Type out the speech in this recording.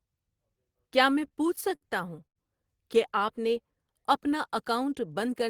کیا میں پوچھ سکتا ہوں کہ آپ نے اپنا اکاؤنٹ بند